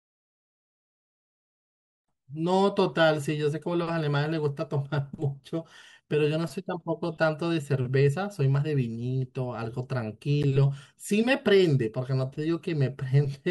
No, total, sí, yo sé que a los alemanes les gusta tomar mucho, pero yo no soy tampoco tanto de cerveza, soy más de vinito, algo tranquilo. Sí me prende, porque no te digo que me prende,